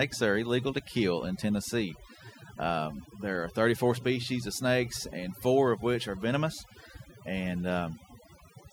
snakes are illegal to kill in Tennessee. Um, there are 34 species of snakes, and four of which are venomous, and um,